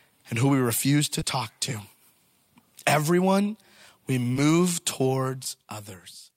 and who we refuse to talk to. Everyone, we move towards others.